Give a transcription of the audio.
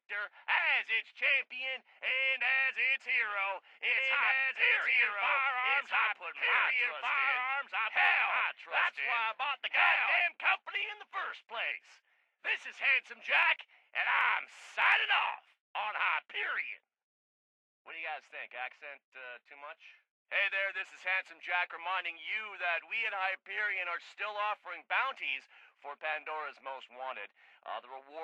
as its champion, and as its hero, it's Hyperion firearms I put my trust in. Hell, that's why I bought the goddamn company in the first place. This is Handsome Jack, and I'm signing off on Hyperion. What do you guys think? Accent uh, too much? Hey there, this is Handsome Jack reminding you that we at Hyperion are still offering bounties for Pandora's Most Wanted. Uh, the reward